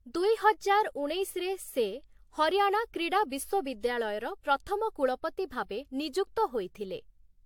ଦୁଇ ହଜାର ଉଣେଇଶଶହ ରେ ସେ ହରିୟାଣା କ୍ରୀଡ଼ା ବିଶ୍ୱବିଦ୍ୟାଳୟର ପ୍ରଥମ କୁଳପତି ଭାବେ ନିଯୁକ୍ତ ହୋଇଥିଲେ ।